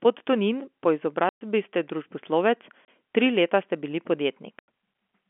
Gospod Tonin, po izobrazbi ste družboslovec, tri leta ste bili podjetnik.